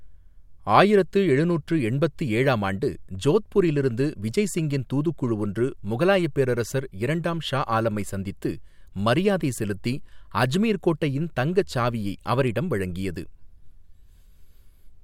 ஆயிரத்து எழுநூற்று எண்பத்து ஏழாம் ஆண்டு ஜோத்பூரிலிருந்து விஜய் சிங்கின் தூதுக்குழு ஒன்று முகலாயப் பேரரசர் இரண்டாம் ஷா ஆலமை சந்தித்து மரியாதை செலுத்தி அஜ்மீர் கோட்டையின் தங்கச் சாவியை அவரிடம் வழங்கியது.